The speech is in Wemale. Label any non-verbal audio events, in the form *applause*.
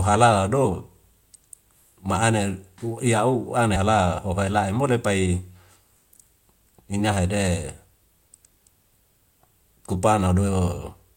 yohala do ma ane *hesitation* iya'o u'ane hala hohela'a mo lepai ina hede kupana do